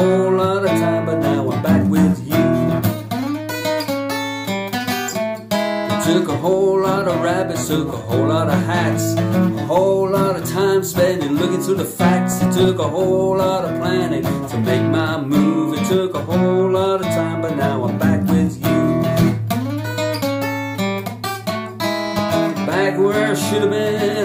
whole lot of time, but now I'm back with you. It took a whole lot of rabbits, took a whole lot of hats. A whole lot of time spending looking through the facts. It took a whole lot of planning to make my move. It took a whole lot of time, but now I'm back. Back where I should have been